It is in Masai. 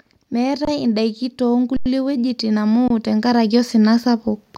meetae indaiki too kulie wuejitin amu tenkaraki osina sapuk